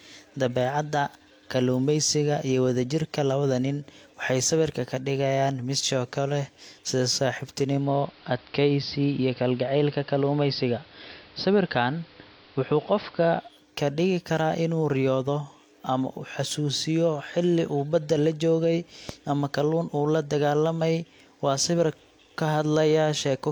Dabeecadda, kalluumaysiga, iyo wadajirka labada nin waxay sawirka ka dhigayaan mid sheeko leh sida saaxiibtinimo, adkaysi iyo kalgacaylka kalluumaysiga. Sawirkaan wuxuu qofka ka dhigi karaa inuu riyoodo, ama xusuusiyo xilli uu badda la joogay ama kalluun uu la dagaallamay. Waa sawir ka hadlaya sheeko